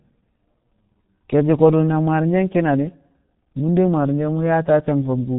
ke̱e̱shi̱ ko̱du̱ na mwari̱n she̱ kina di̱ mu̱ de mwari̱n she̱ mu̱ yaati̱n a sang fang